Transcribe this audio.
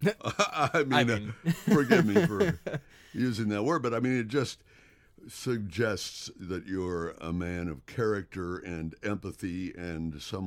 I mean, I uh, mean. Uh, forgive me for using that word, but I mean, it just suggests that you're a man of character and empathy and